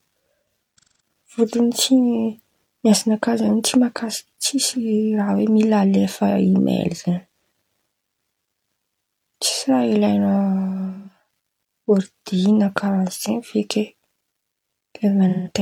fôtiny tsy ny asanakà zan̈y tsy makasika tsisy raha hoe mila alefa emaily zan̈y, tsisy raha ilain̈a ôrdy na karàha zen̈y feky e! Jerevan̈a